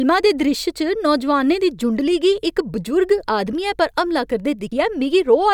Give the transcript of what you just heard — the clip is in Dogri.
फिल्मा दे द्रिश्श च नौजाआनें दी जुंडली गी इक बजुर्ग आदमियै पर हमला करदे दिक्खियै मिगी रोह्